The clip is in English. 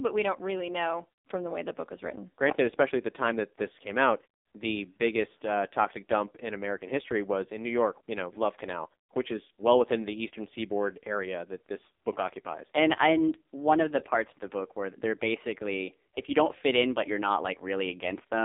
but we don't really know from the way the book was written. Granted, especially at the time that this came out, the biggest uh, toxic dump in American history was in New York, you know, Love Canal which is well within the eastern seaboard area that this book yeah. occupies. And and one of the parts of the book where they're basically if you don't fit in but you're not like really against them,